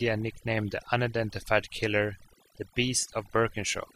nicknamed the unidentified killer "the Beast of Birkenshaw".